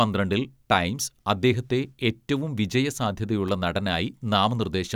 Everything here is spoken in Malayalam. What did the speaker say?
പന്ത്രണ്ടില്‍, ടൈംസ് അദ്ദേഹത്തെ ഏറ്റവും വിജയസാധ്യതയുള്ള നടനായി നാമനിർദ്ദേശം